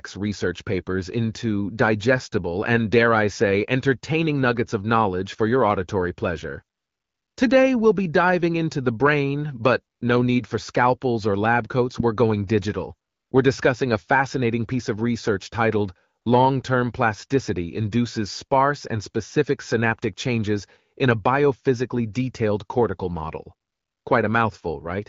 research papers into digestible and, dare I say, entertaining nuggets of knowledge for your auditory pleasure. Today we'll be diving into the brain, but no need for scalpels or lab coats, we're going digital. We're discussing a fascinating piece of research titled Long Term Plasticity Induces Sparse and Specific Synaptic Changes in a Biophysically Detailed Cortical Model. Quite a mouthful, right?